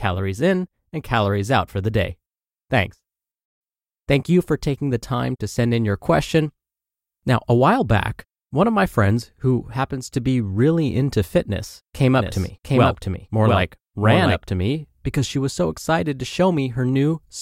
calories in and calories out for the day? Thanks. Thank you for taking the time to send in your question. Now, a while back, one of my friends who happens to be really into fitness came up to me. Well, more like ran up to me because she was so excited to show me her new